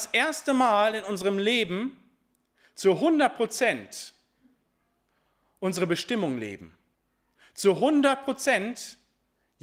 erste Mal in unserem Leben zu 100 Prozent unsere Bestimmung leben. Zu 100 Prozent